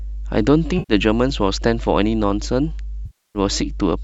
I don't think the Germans will stand for any nonsense will seek to